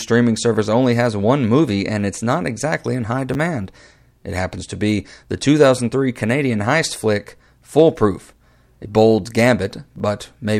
streaming service only has one movie and it's not exactly in high demand. It happens to be the 2003 Canadian heist flick Foolproof, a bold gambit, but maybe